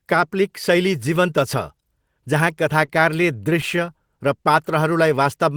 काप्लिक शैली जीवन्त छ, जहाँ कथाकारले दृश्य र पात्रहरूलाई वास्तवमा